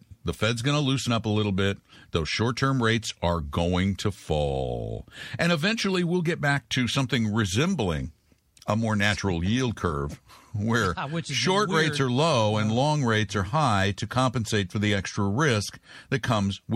the Fed's going to loosen up a little bit. Those short-term rates are going to fall. And eventually we'll get back to something resembling a more natural yield curve where ah, short rates are low and uh-huh. long rates are high to compensate for the extra risk that comes